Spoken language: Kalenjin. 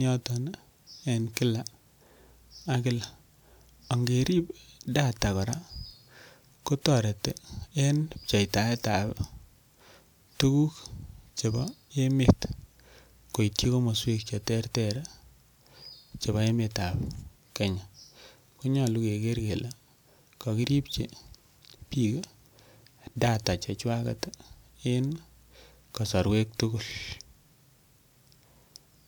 noton en kila ak kila angerip data koraa kotoreti en ketaet ab tuguk chepo emet koitchi komoswek cheterter chepa emet ab Kenya nyigeger kele kagirip data checho eng' kasarwek tugul.